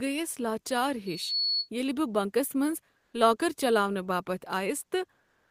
گٔیس لاچار ہش ییٚلہ بہٕ بنٛکس منٛز لاکر چلاونہٕ باپت آیس تہٕ